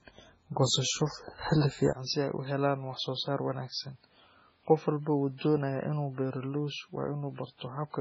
goosasho xilli fiican si ay u helaan wax-soo-saar wanaagsan. Qof walba oo doonaya inuu beero lows waa inuu barto habka